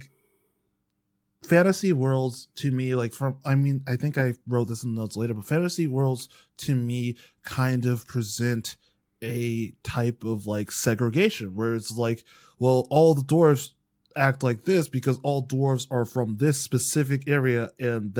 fantasy worlds to me like from i mean i think i wrote this in notes later but fantasy worlds to me kind of present a type of like segregation where it's like well all the dwarves act like this because all dwarves are from this specific area and